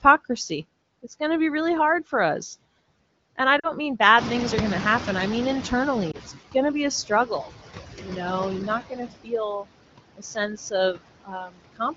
hypocrisy. It's going to be really hard for us. And I don't mean bad things are going to happen. I mean internally, it's going to be a struggle. You know, you're not going to feel a sense of um,